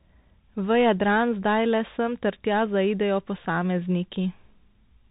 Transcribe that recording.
V Jadran zdaj le sem ter tja zaidejo posamezniki.